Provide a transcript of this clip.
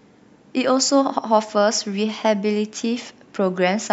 it also offers rehabilitative programmes such